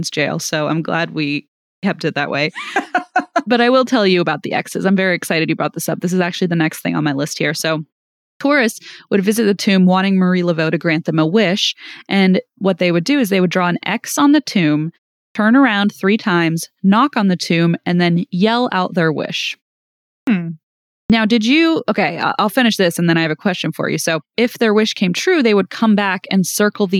jail. So I'm glad we kept it that way. but I will tell you about the X's. I'm very excited you brought this up. This is actually the next thing on my list here. So tourists would visit the tomb wanting Marie Laveau to grant them a wish. And what they would do is they would draw an X on the tomb, turn around three times, knock on the tomb, and then yell out their wish. Hmm. Now, did you? Okay, I'll finish this and then I have a question for you. So, if their wish came true, they would come back and circle the